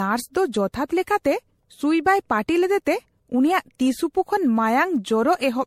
nurse ᱫᱚ ᱡᱚᱛᱷᱟᱛ ᱞᱮᱠᱟᱛᱮ ᱥᱩᱭ ᱵᱟᱭ ᱯᱟᱹᱴᱤ ᱞᱮᱫᱛᱮ ᱩᱱᱤᱭᱟᱜ ᱛᱤ ᱥᱩᱯᱩ ᱠᱷᱚᱱ ᱢᱟᱭᱟᱝ ᱡᱚᱨᱚᱜ ᱮᱦᱚᱯ